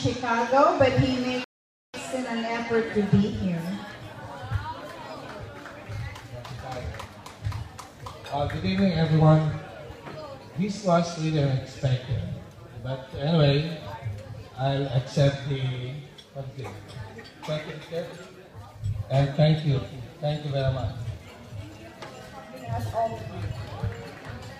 Chicago, but he makes an effort to be here. Uh, good evening, everyone. This was really unexpected, but anyway, I'll accept the conflict. Thank and thank you, thank you very much.